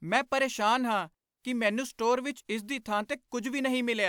ਮੈਂ ਪਰੇਸ਼ਾਨ ਹਾਂ ਕਿ ਮੈਨੂੰ ਸਟੋਰ ਵਿੱਚ ਇਸਦੀ ਥਾਂ 'ਤੇ ਕੁਝ ਵੀ ਨਹੀਂ ਮਿਲਿਆ।